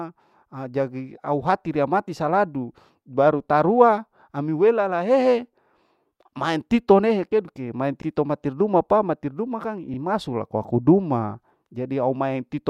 ajadi au hati mati saladu, baru tarua ami welala hehe maen titone kerge titor mati duma pa matir duma kang imasu laku aku duma au maeng titor